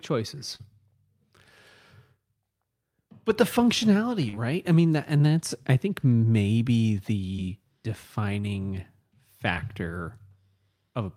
choices. But the functionality, right? I mean, that, and that's, I think, maybe the defining factor of a